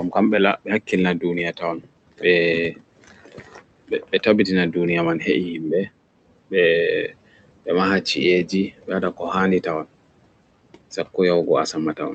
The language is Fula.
am kam ɓe hakkilina ɗuniya tawon ɓe taɓɓitian ɗuniyam man heɓi himɓe ɓe maha ci'e ji ɓe waɗa ko haanɗi tawon sakko yahugo asama tawon